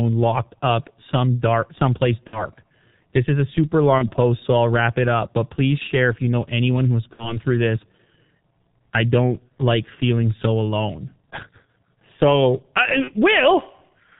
locked up some dark, someplace dark. This is a super long post, so I'll wrap it up. But please share if you know anyone who's through this. I don't like feeling so alone. so, uh, Will,